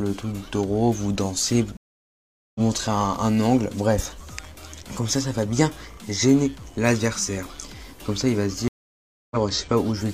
le truc du taureau, vous dansez, montrez un, un angle, bref. Comme ça, ça va bien gêner l'adversaire. Comme ça, il va se dire, je sais pas où je vais